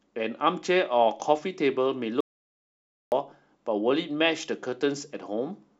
an armchair or coffee table may look store but will it match the curtains at home